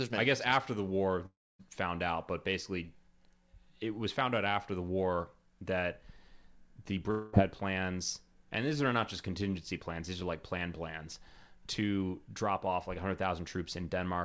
I guess after the war, found out, but basically, it was found out after the war that the British had plans, and these are not just contingency plans, these are like plan plans to drop off like 100,000 troops in Denmark